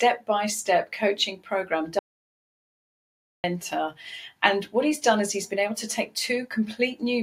step by step coaching program done mentor. And what he's done is he's been able to take two complete